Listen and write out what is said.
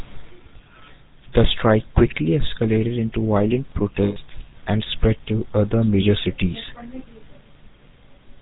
The strike quickly escalated into violent protests and spread to other major cities.